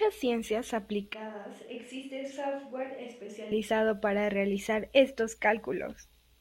ciencias aplicadas, existe software especializado para realizar estos cálculos.